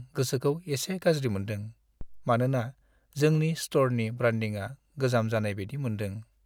गोसोखौ एसे गाज्रि मोन्दों, मानोना जोंनि स्ट'रनि ब्रान्डिंआ गोजाम जानाय बायदि मोन्दों।